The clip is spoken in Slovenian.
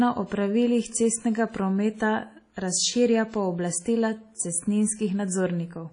o pravilih cestnega prometa razširja pooblastila cestninskih nadzornikov.